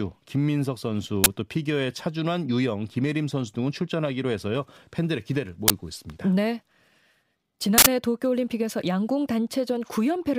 김민석 선수 또 피겨의 차준환, 유영, 김혜림 선수 등은 출전하기로 해서요 팬들의 기대를 모이고 있습니다. 네. 지난해 도쿄올림픽에서 양궁 단체전 9연패를